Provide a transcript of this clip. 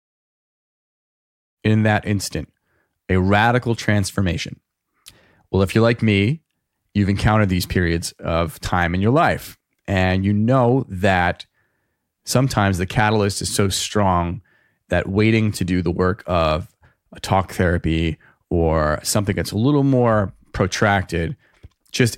this instantly, in that instant, a radical transformation? Well, if you're like me, you've encountered these periods of time in your life and you know that sometimes the catalyst is so strong that waiting to do the work of talk therapy or something that's a little more protracted just